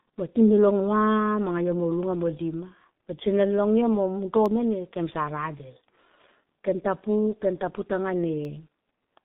mo ti me long huam ang yo mo lunga modi. Mo tisane long yo mo to mene kem sa radel kem ta pu kem ta pu tanga ne.